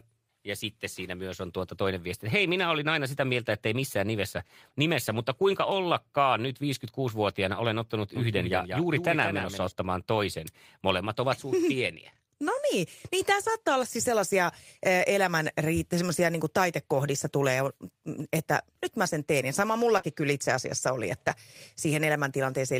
– ja sitten siinä myös on tuota toinen viesti, että hei, minä olin aina sitä mieltä, että ei missään nimessä, nimessä, mutta kuinka ollakaan, nyt 56-vuotiaana olen ottanut yhden ja juuri tänään menossa ottamaan toisen. Molemmat ovat suht pieniä. No niin, niin tämä saattaa olla siis sellaisia elämän riittää, semmoisia niin taitekohdissa tulee, että nyt mä sen teen. Ja sama mullakin kyllä itse asiassa oli, että siihen elämäntilanteeseen